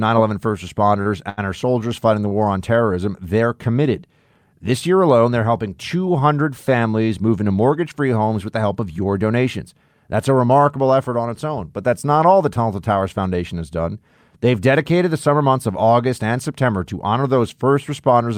9 11 first responders and our soldiers fighting the war on terrorism, they're committed. This year alone, they're helping 200 families move into mortgage free homes with the help of your donations. That's a remarkable effort on its own, but that's not all the Tunnel to Towers Foundation has done. They've dedicated the summer months of August and September to honor those first responders